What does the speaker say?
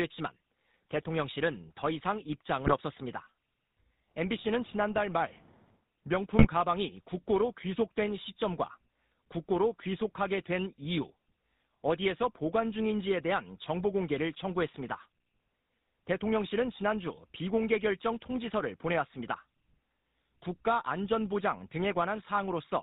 제기됐지만 대통령실은 더 이상 입장은 없었습니다. MBC는 지난달 말 명품 가방이 국고로 귀속된 시점과 국고로 귀속하게 된 이유, 어디에서 보관 중인지에 대한 정보 공개를 청구했습니다. 대통령실은 지난주 비공개 결정 통지서를 보내왔습니다. 국가 안전보장 등에 관한 사항으로서